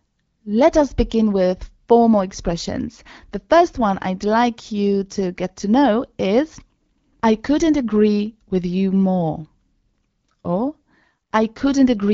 Let us begin with formal expressions. The first one I'd like you to get to know is I couldn't agree with you more. Or I couldn't agree